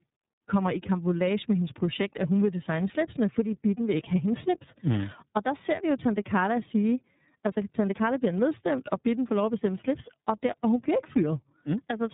kommer i kambolage med hendes projekt, at hun vil designe slipsene, fordi Bitten vil ikke have hendes slips. Mm. Og der ser vi jo Tante Carla sige, altså Tante Carla bliver nedstemt, og Bitten får lov at bestemme slips, og, der, og hun bliver ikke fyret. Mm. Altså